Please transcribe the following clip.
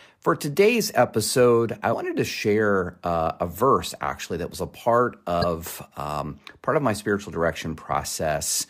for today's episode, I wanted to share uh, a verse actually that was a part of um, part of my spiritual direction process,